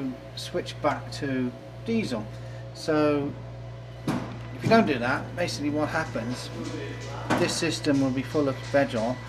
switch back to diesel. So, if you don't do that, basically what happens, this system will be full of veg oil.